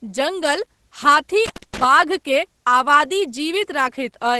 जङ्गल हाथी बाघ के आबादी जीवित रखैत